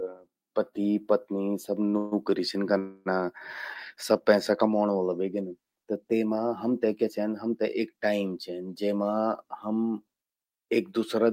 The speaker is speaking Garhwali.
पति पत्नी सब नौकरि छिन कना। सब पैसा कमौण वला व्हेगिन। त तेमा हमते क्या चेंद, हमते एक टाइम चेंद, जेमा हम एक दूसरा